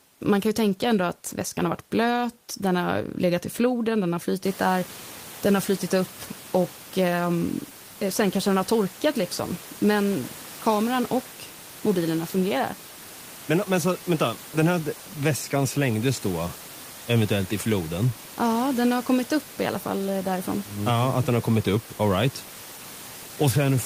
man kan ju tänka ändå att väskan har varit blöt, den har legat i floden, den har flytit där, den har flytit upp och ehm, eh, sen kanske den har torkat liksom. Men kameran och mobilerna fungerar. Men, men så, vänta, den här väskan slängdes då eventuellt i floden? Ja, den har kommit upp i alla fall eh, därifrån. Mm. Ja, att den har kommit upp, alright. Och sen